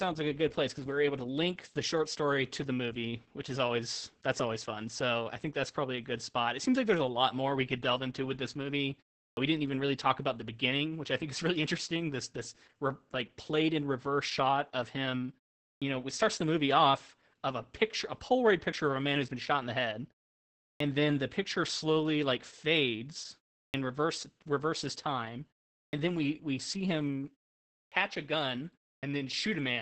sounds like a good place because we were able to link the short story to the movie, which is always that's always fun. So I think that's probably a good spot. It seems like there's a lot more we could delve into with this movie. Uh, we didn't even really talk about the beginning, which I think is really interesting. This this re- like played in reverse shot of him. You know, it starts the movie off of a picture, a Polaroid picture of a man who's been shot in the head, and then the picture slowly like fades in reverse reverses time, and then we we see him catch a gun and then shoot a man